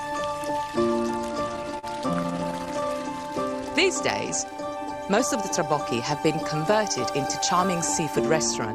These days, most of the trabocchi have been converted into charming seafood restaurants,